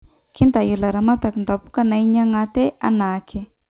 Kitayu ilaramatak ntapuka nainyakate anaake.